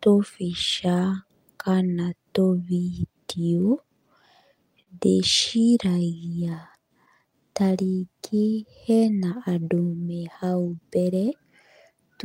tũbica, kana tũ video ndĩciragia tarĩngĩ hena andũ me hau mbere,